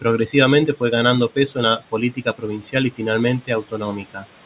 Progresivamente fue ganando peso en la política provincial y finalmente autonómica.